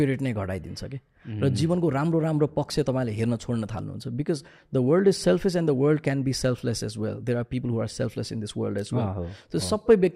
spirit नै घटाइदिन्छ कि र जीवनको राम्रो राम्रो पक्ष तपाईँले हेर्न छोड्न थाल्नुहुन्छ because the world is selfish and the world can be selfless as well there are people who are selfless in this world as well त्यो सबै